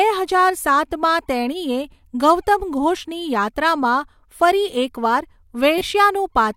હજાર સાતમાં તેણીએ ગૌતમ ઘોષની યાત્રામાં ફરી એક વાર વેશ્યાનું પાત્ર